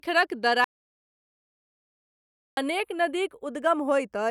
शिखरक दरारि अनेक नदीक उद्गम होइत